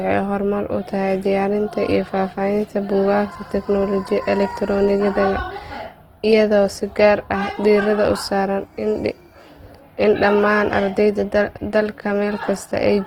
waxay hormuud u tahay diyaarinta iyo faafinta buugaagta elektaroonigga ah, iyadoo si gaar ah diiradda u saarta in dhammaan ardayda dalka meel kasta ay